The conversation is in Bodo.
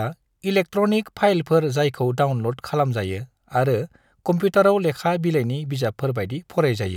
इलेक्ट्रनिक फाइलफोर जायखौ डाउनलड खालामजायो आरो कंप्यूटाराव लेखा बिलाइनि बिजाबफोर बायदि फरायजायो।